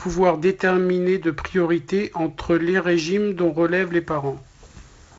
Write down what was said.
pouvoir déterminer de priorité entre les régimes dont relèvent les parents.